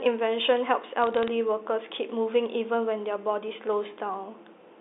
invention helps elderly workers keep moving even when their body slows down